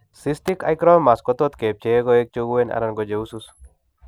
Cystic hygromas kotot kepchei koek cheuen anan cheusus